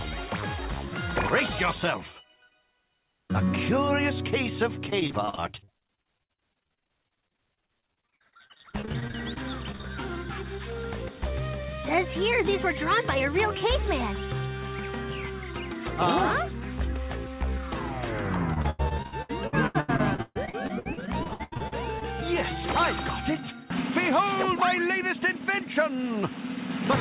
of cave art. Says here these were drawn by a real caveman. Uh-huh. Huh? Yes, I've got it! Behold my latest invention! The